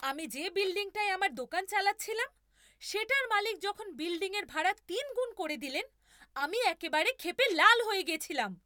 আমি যে বিল্ডিংটায় আমার দোকান চালাচ্ছিলাম, সেটার মালিক যখন বিল্ডিংয়ের ভাড়া তিনগুণ করে দিলেন, আমি একেবারে ক্ষেপে লাল হয়ে গেছিলাম।